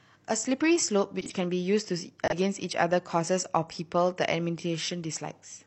a slippery slope which can be used to the against each other causes or people the administration dislikes